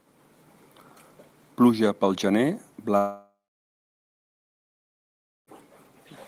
Pluja pel gener, blat